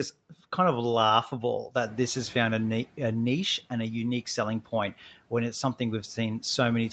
it's kind of laughable that this has found a, niche and a unique selling point when it's something we've seen so many